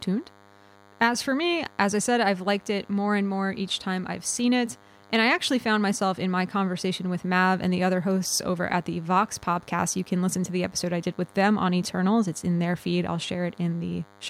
tuned. As for me, as I said, I've liked it more and more each time I've seen it. And I actually found myself in my conversation with Mav and the other hosts over at the Vox podcast. You can listen to the episode I did with them on Eternals. It's in their feed. I'll share it in the show